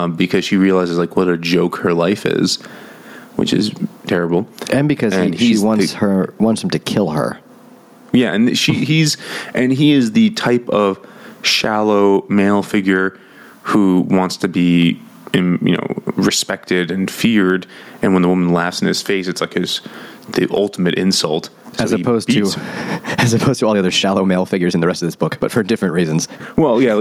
because she realizes like what a joke her life is, which is terrible. And because and he, she wants the, her wants him to kill her. Yeah, and she he's and he is the type of shallow male figure who wants to be you know respected and feared. And when the woman laughs in his face, it's like his the ultimate insult. So As opposed to as opposed to all the other shallow male figures in the rest of this book, but for different reasons. Well, yeah, at